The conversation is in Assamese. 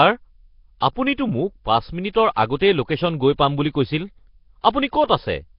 ছাৰ, আপুনিতো মোক ৫ মিনিটৰ আগতেই ল'কেশ্যন গৈ পাম বুলি কৈছিল। আপুনি ক'ত আছে?